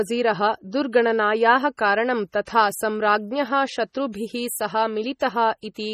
दुर्गणनायाः कारणं तथा सम्राज्ञः शत्रुभिः सह मिलितः इति